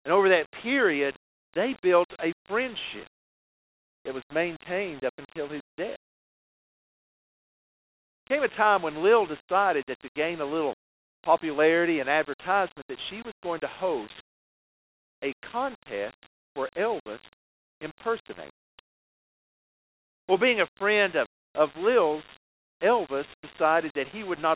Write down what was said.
And over that period, they built a friendship that was maintained up until his death. There came a time when Lil decided that to gain a little popularity and advertisement that she was going to host a contest for Elvis impersonators. Well, being a friend of, of Lil's, Elvis decided that he would not